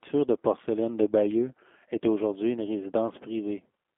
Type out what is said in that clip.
de porcelaine de Bayeux est aujourd'hui une résidence privée.